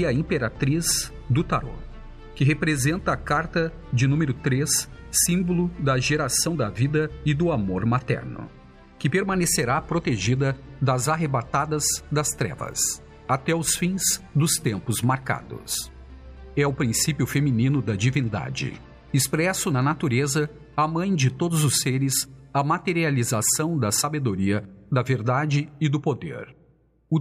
a Imperatriz do Tarô, que representa a carta de número 3, símbolo da geração da vida e do amor materno, que permanecerá protegida das arrebatadas das trevas até os fins dos tempos marcados. É o princípio feminino da divindade, expresso na natureza, a mãe de todos os seres, a materialização da sabedoria, da verdade e do poder o